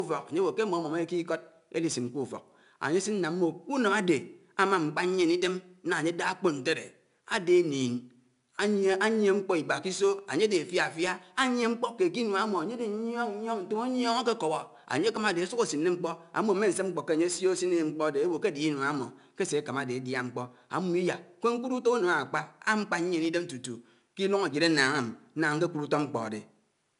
ári síné k’ufòk. Áyesin ná mmò k’ùnám ádé ámá ánnkpa ñyien ídém náhá ányé ádá ákpòn ñtiere ádé énin ányie mkpò iba k’isò ánye ade áfiááfiá. anyie mkpò kè k’ìnuá ámò ányedé ñtòm, ányioñ áké kówó. Ányé kámá ádé ásùk ásin ékpó ámmò, késé akámadé ádiá mkpò, ámmò íyá ke ñkùdo ùto ùnámám ákpá, ámkpá ñyien ídén tùtù k’iluñ ájíd ánaañ ám naña áñke kùd utó mkpódé.